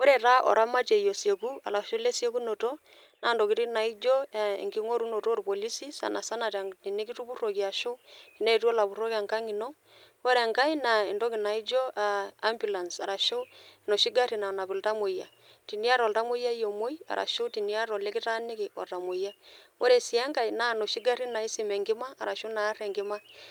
Ora taa oramatie osieku arashu lesiokinoto naa ntokitin naijo enkorunoto orpolisi , sanasana tenikitupuroki ashu teneetwo ilapurok enkang ino, ore enkae naa entoki naijo ambulance arashu enoshi gari nanap iltamoyia, teniata oltamoyiayi omwoi arashu teniata olikitaaniki lotamoyia. Ore sii enkae naa noshi garin naisima enkima arashu naar enkima